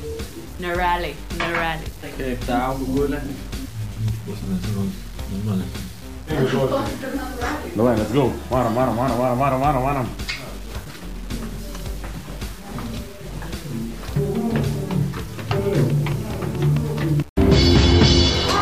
Neraliai, neraliai. Kaip tau, gulė? Žinau, kuo sen atsirodė. Normaliai. Davai, let's go. Varam, varam, varam, varam, varam, varam, varam.